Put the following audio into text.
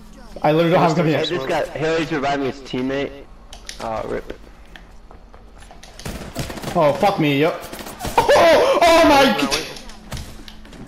I literally don't have a gun yet. I just got Harry reviving his teammate. Oh, rip. Oh, fuck me. Yep. Oh, oh my.